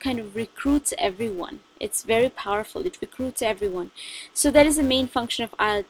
kind of recruits everyone. It's very powerful. It recruits everyone. So that is the main function of IL-2.